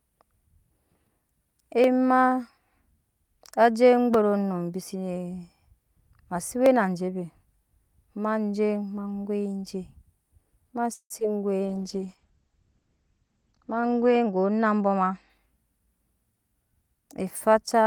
ema ajei gburunum ma se wena je be ma je ma goi je mase goide ma goi go na bɔɔ ma eface